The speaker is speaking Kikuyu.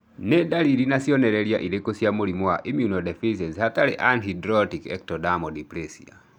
Nĩ ndariri na cionereria irĩkũ cia mũrimũ wa Immunodeficiency without anhidrotic ectodermal dysplasia?